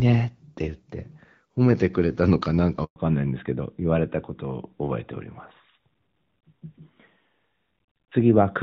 ね」って言って褒めてくれたのかなんかかんないんですけど言われたことを覚えております。次は9